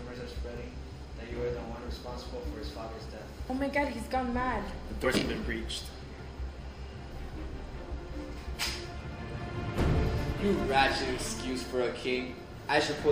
rumors are spreading that you are the one responsible for his father's death. Oh my god, he's gone mad. The doors have been breached. You ratchet excuse for a king. I should pull